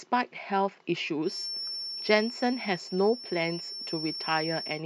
despite health issues Jansen has no plans to retire any